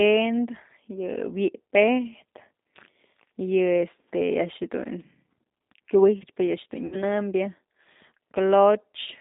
tyëkëndë, yë wi'it pëtjtë, yë este a'ax jedun kyuwichpë yë a'ax dun nyënëmbyë cloch,